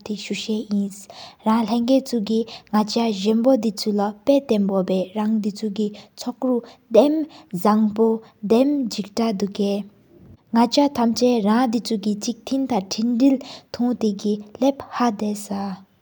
སུ་གསུངས་ཨིན་རང་ལེང་དི་ཆུ་གི་ཡང་ཟེན་ལོ་ཆུ་ལོ། པལ་ཐེམ་བོ་ཨིན་བལ་རང་དི་ཆུ་གི་ཆོག་རུ། དེམ་བཟང་པོ་དེམ་གཟིགས་ཏ་དུ་ཀ། ནག་ཆ་ཐམ་ཆ་རང་དི་ཆུ་གི་བཅུར་ཚད་དེ་གཏོངས། བསྟིན་དིལ་ཐུ་དེ་གི་ལབ་ཧ་དེ་ས།